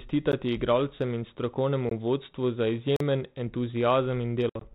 čestitati igralcem in strokovnemu vodstvu za izjemen entuziazem in delo.